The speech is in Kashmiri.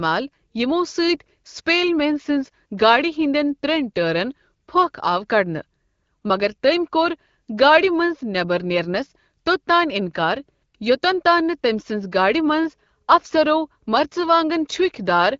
یَمو سۭتۍ سٕپیٚلمین سٕنٛزِ گاڑِ ہِنٛدیٚن ترٛیٚن ٹٲرن پھۄکھ آو کڑنہٕ، مگر تٔمی کوٚر گاڑِ منٛزٕ نیبر نیرنس توٚتانۍ اِنکار یوٚتَن تانۍ نہٕ تٔمۍ سٕنٛزِ گاڑِ منٛز افسَرو مرژٕ وانگن چُھکۍ دار